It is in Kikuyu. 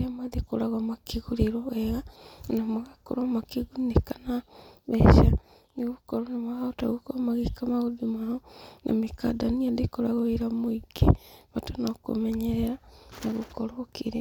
makoragwo makĩgũrĩrwo wega, ona magakorwo makĩgunĩka na mbeca, nĩ gũkorwo nĩmarahota gũkorwo magĩka maũndũ mao, na mĩkandania ndĩkoragwo wĩra mũingĩ; bata no kũmenyerera, na gũkorwo